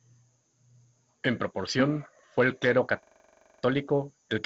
En proporción, fue el clero católico el